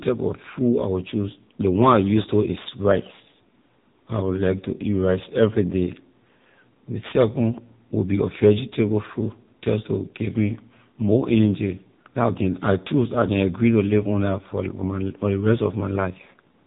type of food I will choose ley one I use to is rice. I will like to eat rice everyday ley second will be a vegetable food just to give me more energy I can I choose I can agree to live on la food for ley for my for ley rest of my life